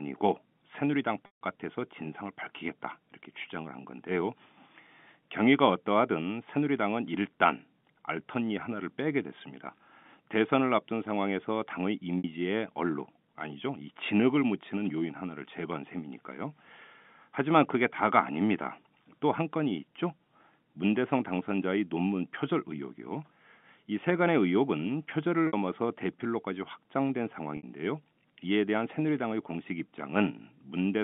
아니고 새누리당 바깥에서 진상을 밝히겠다 이렇게 주장을 한 건데요. 경위가 어떠하든 새누리당은 일단 알턴니 하나를 빼게 됐습니다. 대선을 앞둔 상황에서 당의 이미지에 얼룩 아니죠. 이 진흙을 묻히는 요인 하나를 제거한 셈이니까요. 하지만 그게 다가 아닙니다. 또 한 건이 있죠. 문대성 당선자의 논문 표절 의혹이요. 이 세간의 의혹은 표절을 넘어서 대필로까지 확장된 상황인데요. 이에 대한 새누리당의 공식 입장은 문대성